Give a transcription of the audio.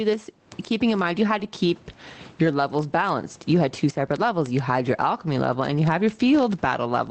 this keeping in mind you had to keep your levels balanced. You had two separate levels. You had your alchemy level and you have your field battle level.